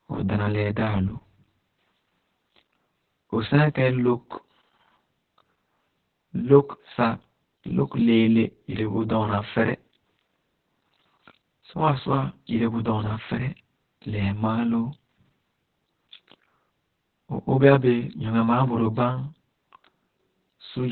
õ-dana lee daa-lu Õ-sikẽn lõg, lõg sah, lõg leele yere bu dɔɔna fere. Sor waa sua yere bu dɔɔna fere, lee mããn loo, õ-bea bee nyonghe mããn bu lo bãn, su